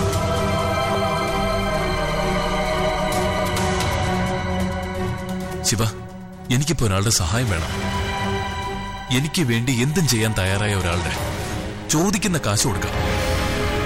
ശിവ എനിക്കിപ്പോ ഒരാളുടെ സഹായം വേണം എനിക്ക് വേണ്ടി എന്തും ചെയ്യാൻ തയ്യാറായ ഒരാളുടെ ചോദിക്കുന്ന കാശ് കൊടുക്കാം